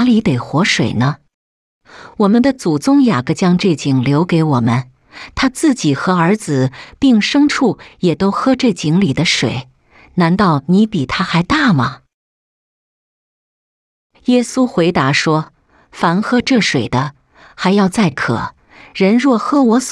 里得活水呢？我们的祖宗雅各将这井留给我们。”他自己和儿子，并牲畜也都喝这井里的水，难道你比他还大吗？耶稣回答说：“凡喝这水的还要再渴，人若喝我